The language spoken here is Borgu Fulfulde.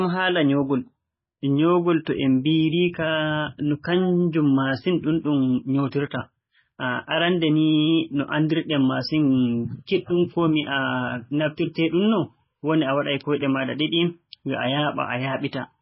haala nyoogol, nyoogol to en mbiiriika, no kannjum maasin ɗum ɗum nyootirta. Arannde ni, no anndir-ɗen maasin kiiɗɗum koo mi wi'a naftirteeɗumnoo. Woni a waɗay koyɗe maaɗa ɗiɗi yo a yaaɓa a yaaɓita.